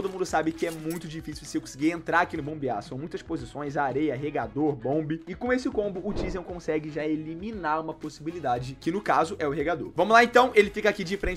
mundo sabe que é muito difícil se conseguir entrar aqui no bombear, são muitas posições, areia, regador, bombe, e com esse combo o Tizen consegue já eliminar uma possibilidade, que no caso é o regador. Vamos lá então, ele fica aqui de frente